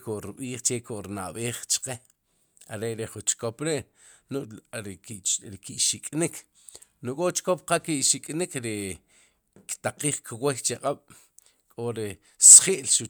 cheko' ke'rna'b'ej chqe are ri jun chkop ri', nu'j are ri ki' xik'nik nu'j k'o chkop qa ki'xik'nik ri ktaqij ri kwoy chaq'ab' k'ore sji'l xuq